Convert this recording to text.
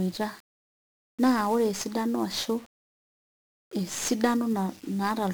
kiboita. Naa oore esidano arashu, esidano naata